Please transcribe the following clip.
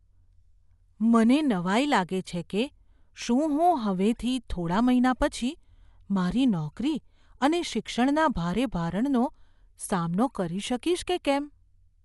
મને નવાઈ લાગે છે કે શું હું હવેથી થોડા મહિના પછી મારી નોકરી અને શિક્ષણના ભારે ભારણનો સામનો કરી શકીશ કે કેમ.